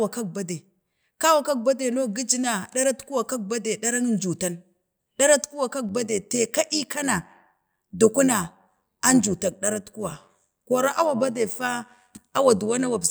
kak bade, kawa kak bade no gəji na ɗarak kuwa kak bade darak, əujutan, teka ii kana dukuna anjutak ɗarak kuwa, kor wa bade fa, awaduwan,